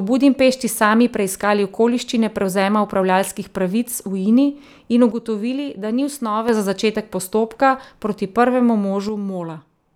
v Budimpešti sami preiskali okoliščine prevzema upravljavskih pravic v Ini in ugotovili, da ni osnove za začetek postopka proti prvemu možu Mola.